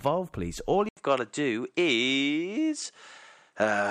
involved, please. All you've got to do is. Uh,